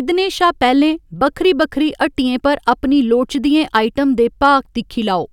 खरीदने शा पैह्‌लें, बक्खरी बक्खरी हट्टियें पर अपनी लोड़चदियें आइटम दे भाऽ दिक्खी लेओ।